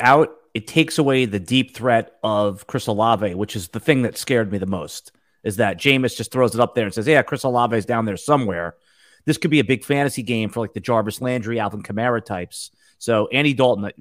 out, it takes away the deep threat of Chris Olave, which is the thing that scared me the most. Is that Jameis just throws it up there and says, "Yeah, Chris Olave is down there somewhere." This could be a big fantasy game for like the Jarvis Landry, Alvin Kamara types. So Andy Dalton,